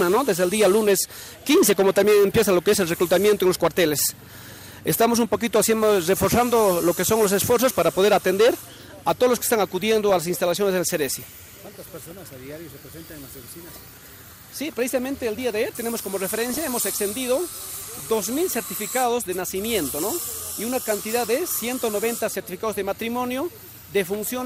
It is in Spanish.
¿no? desde el día lunes 15, como también empieza lo que es el reclutamiento en los cuarteles. Estamos un poquito haciendo, reforzando lo que son los esfuerzos para poder atender a todos los que están acudiendo a las instalaciones del Ceresi. ¿Cuántas personas a diario se presentan en las oficinas? Sí, precisamente el día de ayer tenemos como referencia, hemos extendido 2.000 certificados de nacimiento, ¿no? Y una cantidad de 190 certificados de matrimonio de funciones,